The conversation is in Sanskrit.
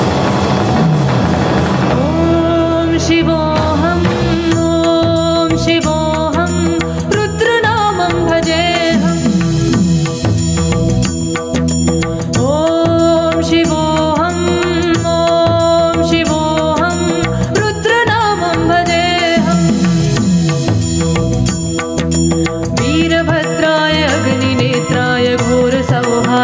ॐ शि